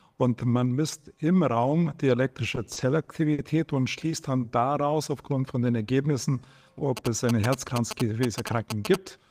und man misst im Raum die elektrische Zellaktivität und schließt dann daraus aufgrund von den Ergebnissen, ob es eine Herzkranzgefäßerkrankung gibt